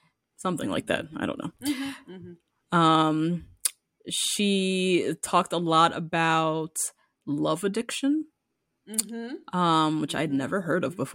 something like that. I don't know. Mm-hmm. Mm-hmm. Um, she talked a lot about love addiction, mm-hmm. um, which I'd mm-hmm, never heard of mm-hmm.